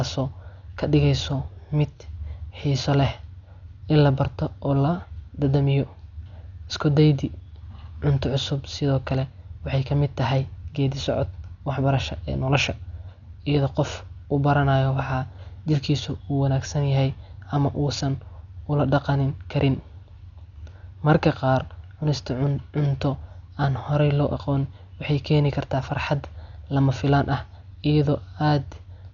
Taasoo ka dhigayso. miid xiiso lehIn la barto oo la dadamiyo Isku daygi cunto cusub sidoo Kale waxay ka miid tahay geeddi socod waxbarasho ee Nolosha iyadoo qof uu baranayo waxaa jirkiisa uu wanaagsan yahay ama uusan ula dhaqan Karin Marka qaar cunista cunto aan horay loo aqoon waxay keeni kartaa farxad lama filaan ah iyadoo aada